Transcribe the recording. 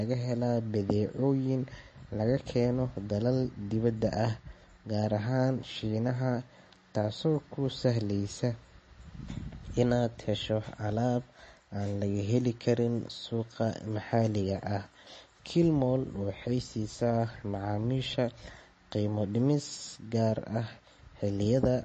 helaa badeecooyin laga keeno dalal dibadda ah, gaar ahaan Shiinaha, taasoo kuu sahlaysa inaad hesho alaab aan laga heli karin suuqa maxalliga ah. Kilimall waxay siisaa macaamiisha qiimo dhimis gaar ah xilliyada